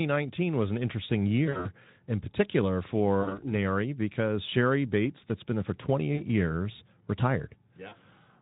2019 was an interesting year year in particular for NARI because Sherry Bates, that's been there for 28 years, retired. Yeah.